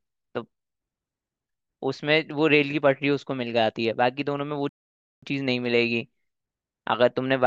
तो उसमें वो रेल की पटरी उसको मिल जाती है बाकी दोनों में वो चीज नहीं मिलेगी अगर तुमने